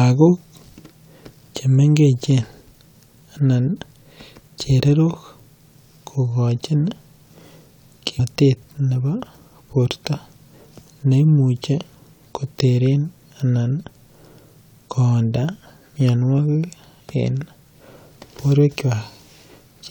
lagok chemengech anan chererok kokochin kimnotet borto neimuche koteren anan koonda mionuokik en boruekiak,